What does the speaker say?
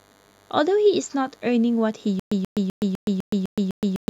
although he is not earning what he